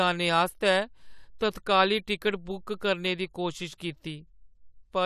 जाने आस्तै तत्काली टिकट बुक करने दी कोशश कीती